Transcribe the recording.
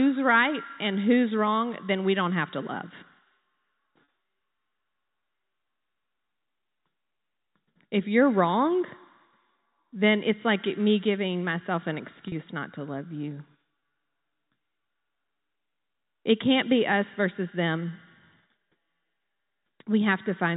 who's right and who's wrong, then we don't have to love. If you're wrong, then it's like me giving myself an excuse not to love you. It can't be us versus them. We have to find